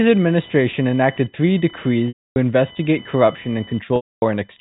administration enacted three decrees investigate corruption and control foreign